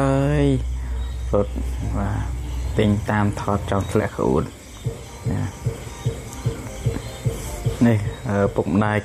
ើយរត់បាទទិញតាមថតចង់ធ្លាក់ក្អួតណានេះពុកម្ដាយ